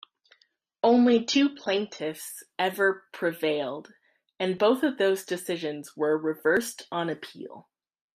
Only two plaintiffs ever prevailed, and both of those decisions were reversed on appeal.